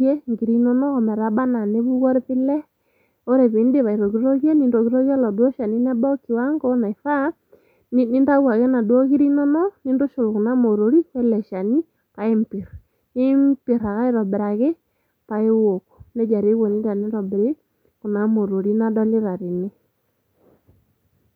inkiri inonok ometaba anaa nepuku orpile. Ore pindip aitokitokie, nintokietokie oladuoo shani nebau kiwango naifaa, nintayu ake inaduoo kiri inonok nintushul kuna motorik ele shani paa impir. Nimpir ake aitobiraki paa iwok . Tejia taa eikoni tenitobiri kuna motorik nadolita tene.